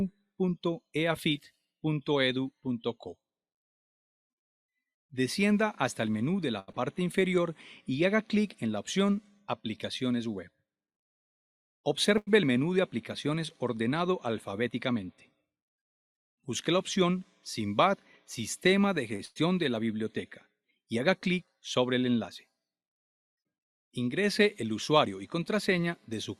www.eafit.edu.co. Descienda hasta el menú de la parte inferior y haga clic en la opción Aplicaciones web. Observe el menú de aplicaciones ordenado alfabéticamente. Busque la opción Simbad Sistema de Gestión de la Biblioteca y haga clic sobre el enlace. Ingrese el usuario y contraseña de su